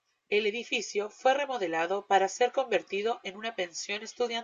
El edificio fue remodelado para ser convertido en una pensión estudiantil.